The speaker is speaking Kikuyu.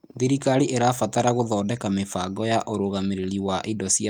Thirikari ĩrabatara gũthondeka mĩbango ya ũrũgamĩrĩri wa indo cia